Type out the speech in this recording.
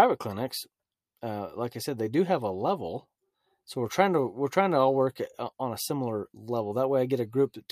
clinics, uh, like I said, they do have a level, so we're trying to we're trying to all work uh, on a similar level. That way, I get a group